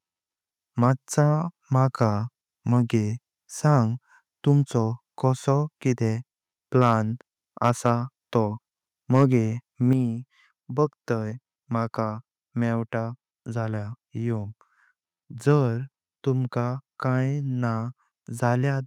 मत्सा म्हाका मागे सांग तुमचो कासो किदे प्लान आसा तोह मागे मि बगतै म्हाका मेवता जल्या योंग जर तुमका काई नहं जल्यात